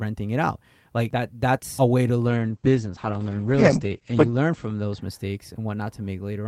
renting it out. Like that that's a way to learn business, how to learn real yeah, estate. And you learn from those mistakes and what not to make later